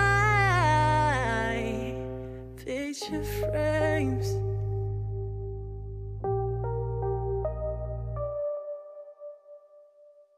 picture frames.